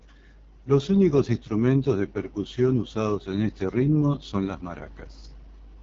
Los únicos instrumentos de percusión usados en este ritmo son las maracas.